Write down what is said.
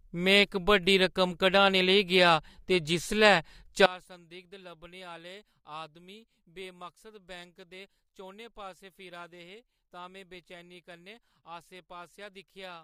में इक बड्डी रकम कढाने लेई गेआ ते जिसलै चार संदिग्ध लब्भने आह्‌ले आदमी बेमकसद बैंक दे चौनें पासै फिरा दे हे तां में बेचैनी कन्नै आसे-पासेआ दिक्खेआ